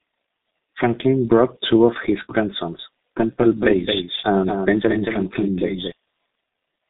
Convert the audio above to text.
Franklin brought two of his grandsons, Temple Bache and Benjamin Franklin Bache.